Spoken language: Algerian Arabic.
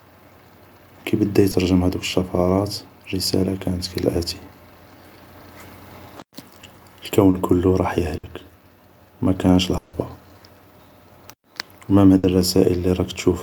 ، كي بدا يترجم هدوك الشفرات ، الرسالة كانت كي الاتي ، الكون كلو راح يهلك ، مكانش الهربة ، مام هاد الرسائل اللي راك تشوفها